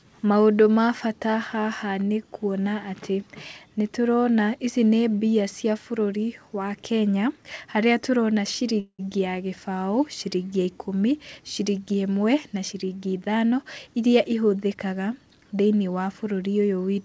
Maũndũ ma bata haha nĩkuona atĩ nĩtũrona ici nĩ mbia cia bũrũri wa Kenya, harĩa tũrona ciringi ya gĩbao, ciringi ya ikũmi , ciringi ĩmwe na ciringi ithano , iria ihũthĩkaga thĩiniĩ wa bũrũri ũyũ witũ